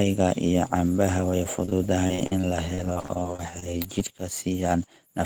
iyo canbaha way fududahay in la helo oo waxay jidhka siiyaan